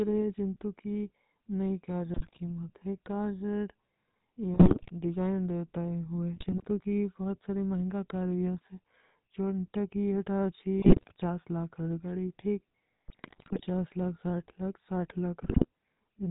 ଜିନ୍ତୁ କୀ ନଈ କାର୍ଜର କୀମତ ହୈ। କାର୍ଜର ଯହାଁ ଡିଜାଇନ ଦେତା ହୈ ହୁଏ। ଜିନ୍ତୁ କୀ ଫୋଟ ସରେ ମହେଂଗା କାରଵିଯାସ ହୈ। ଜୋ ନିତା କୀ ହୈ ଥା ଅଚ୍ଛୀ ପୁଛାସ ଲାକର ଗଡୀ ଠୀକ। ପୁଛାସ ଲାକ, ସାଥ ଲାକ, ସାଥ ଲାକ ରହେ ହୈଂ।